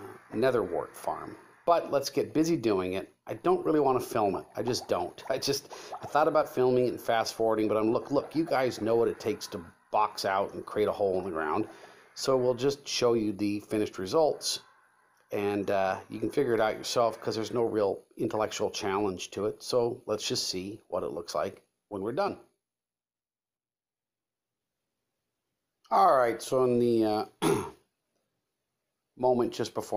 uh, wart farm but let's get busy doing it. I don't really want to film it. I just don't. I just I thought about filming it and fast forwarding, but I'm look look. You guys know what it takes to box out and create a hole in the ground, so we'll just show you the finished results, and uh, you can figure it out yourself because there's no real intellectual challenge to it. So let's just see what it looks like when we're done. All right. So in the uh, moment just before